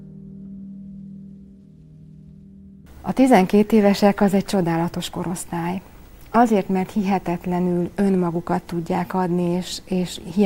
A 12 évesek az egy csodálatos korosztály. Azért, mert hihetetlenül önmagukat tudják adni, és, és